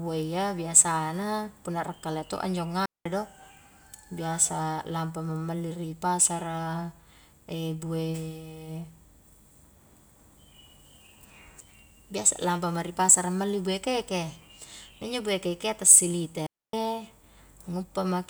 bue iya, biasana punna a'ra kalia to' a injo nganre do, biasa lampa ma malli ri pasara bue, biasa lampa ma ri pasara malli bue keke, injo bue kekea tassilitere, nguppa maki